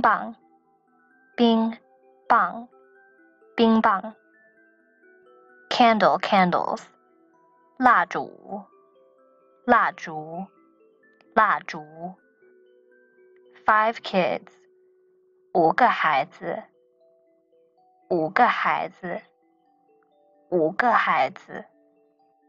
棒，冰棒，冰棒。Candle, candles，蜡烛，蜡烛，蜡烛。Five kids。五个孩子，五个孩子，五个孩子，